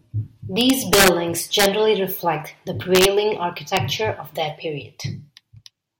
These buildings generally reflect the prevailing architecture of their period.